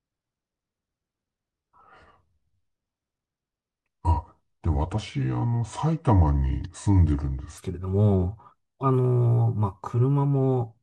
あ、で、私、あの、埼玉に住んでるんですけれども、あのーまあ、車も、